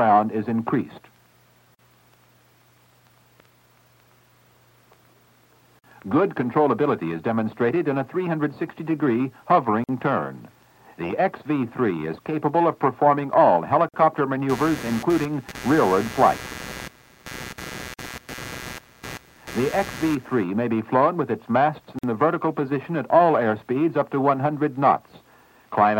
ground is increased. Good controllability is demonstrated in a 360-degree hovering turn. The XV-3 is capable of performing all helicopter maneuvers, including rearward flight. The XV-3 may be flown with its masts in the vertical position at all airspeeds up to 100 knots. Climb